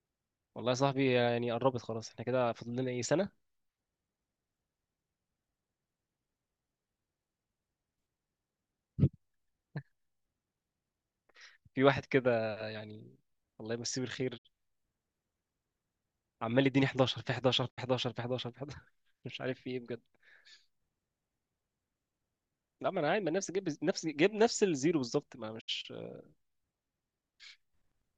والله يا صاحبي يعني قربت خلاص احنا كده فاضل لنا ايه سنه في واحد كده يعني الله يمسيه بالخير عمال يديني 11 في 11 11 في 11 في 11 مش عارف في ايه بجد لا ما انا عادي ما نفسي جايب نفسي جايب نفس الزيرو بالظبط ما مش